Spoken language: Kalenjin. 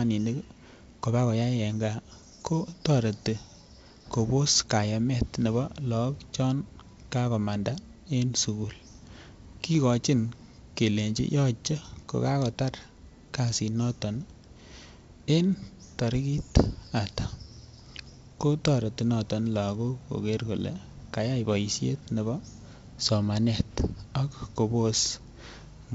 koba koyai en gaa kotoreti kobos kayemet ab lagok yon kagomanda en sukul kigochin ak kelenji yoche kotar kasiniton en tarikit ainon ko toreti niton koker kole kayai boisiet nebo somanet ak kobos